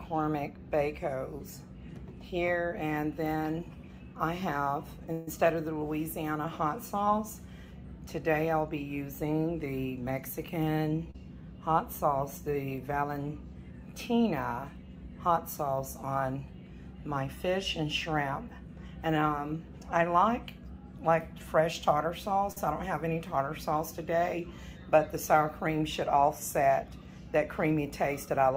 McCormick Bakos here and then I have, instead of the Louisiana hot sauce, today I'll be using the Mexican hot sauce, the Valentina hot sauce on my fish and shrimp. And um, I like like fresh tartar sauce. I don't have any tartar sauce today, but the sour cream should offset that creamy taste that I